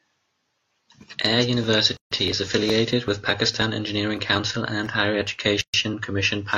Air University is affiliated with Pakistan Engineering Council and Higher Education Commission